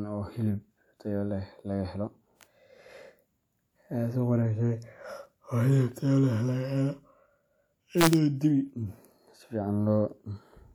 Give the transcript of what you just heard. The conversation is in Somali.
oo hilib tayo leh laga helo, iyadoo dibi si fiican loo